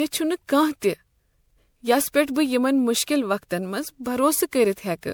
مےٚ چھنہٕ کانٛہہ تہ یس پیٹھ بہٕ یمن مشکل وقتن منٛز بروسہٕ کٔرتھ ہیكہٕ ۔